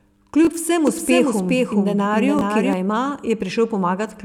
Kljub vsem uspehom in denarju, ki ga ima, je prišel pomagat